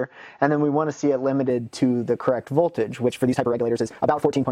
and then we want to see it limited to the correct voltage, which for these type of regulators is about 14.6